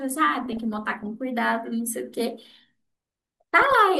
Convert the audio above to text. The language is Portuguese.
assim, ah, tem que montar com cuidado, não sei o quê. Aí